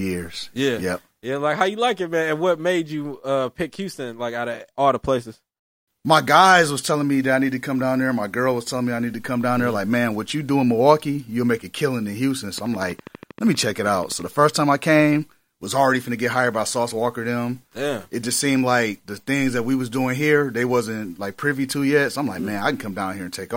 years. Yeah. Yep. Yeah, like how you like it, man, and what made you uh, pick Houston, like out of all the places? my guys was telling me that I need to come down there. My girl was telling me I need to come down there. Like, man, what you do in Milwaukee, you'll make a killing in Houston. So I'm like, let me check it out. So the first time I came, was already finna get hired by Sauce Walka them. Yeah. It just seemed like the things that we was doing here, they wasn't like privy to yet. So I'm like, mm-hmm. man, I can come down here and take